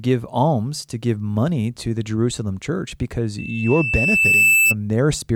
give alms, to give money to the Jerusalem church because you're benefiting from their